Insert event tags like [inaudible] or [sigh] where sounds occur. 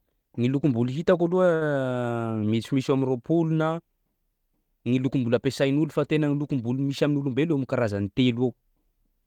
[noise] Ny lokom-bolo hitako aloha misimisy eo am'roapolo na ny lokom-bolo ampiasain'olo fa tena ny lokom-bolo misy amin'olombelo eo am'karazany telo eo.